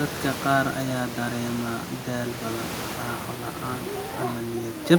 Dadka qaar ayaa dareema daal badan, raaxo la'aan, ama niyad jab.